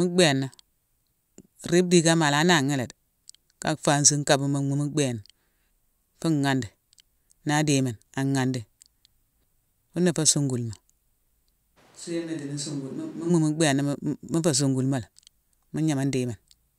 bhééna. Ribe digama ala nanghi dé ka fansi nkabama mhumu bhééna, fu ghandi. Na a dhimine a ghandi. Funa fé sungulma, suema idimoni sungulma. Mu mhumu bhééna-mu-fé sungulma, mu gnama idhimine.